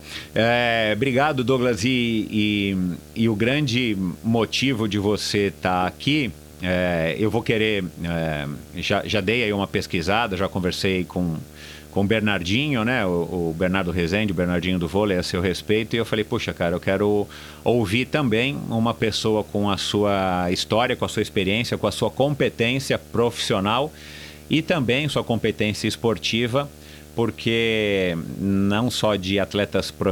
É, obrigado, Douglas. E, e, e, o grande motivo de você estar tá aqui é, eu vou querer. É, já, já dei aí uma pesquisada, já conversei com, com o Bernardinho, né? O, o, Bernardo Rezende, o Bernardinho do vôlei a seu respeito, e eu falei, puxa, cara, eu quero ouvir também uma pessoa com a sua história, com a sua experiência, com a sua competência profissional e também sua competência esportiva porque não só de atletas